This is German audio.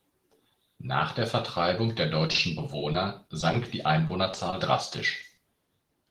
Nach der Vertreibung der deutschen Bewohner sank die Einwohnerzahl drastisch.